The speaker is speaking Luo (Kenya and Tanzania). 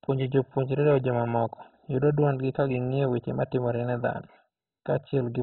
Puonjo jopuonjre dewo jomamoko, yudo duondgi ka ging'io weche matimore ne dhano. Kaachiel gi